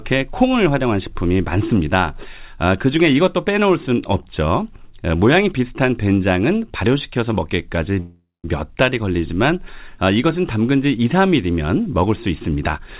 이렇게 콩을 활용한 식품이 많습니다. 아, 그 중에 이것도 빼놓을 순 없죠. 예, 모양이 비슷한 된장은 발효시켜서 먹기까지 몇 달이 걸리지만 아, 이것은 담근 지 2, 3일이면 먹을 수 있습니다.